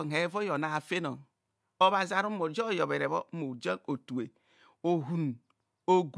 levoi ona afen obhazi aru mmojian oyobhere bho mmojian otubhe owun ogun